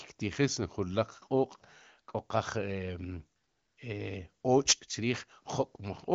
ktijik, sino jun laq q'ooq' k'oqaaj e och'chriij, jok'maj